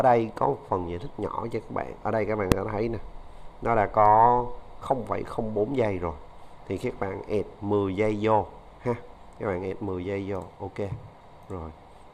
đây có một phần giải thích nhỏ cho các bạn ở đây các bạn đã thấy nè nó đã có 0,04 giây rồi thì các bạn add 10 giây vô ha các bạn add 10 giây vô ok rồi